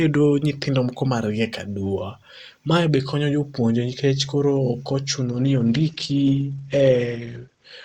gibedo nyithinodo moko mariek aduwa, mae be konyo jopuonje nikech koro okochuno ni ondiki e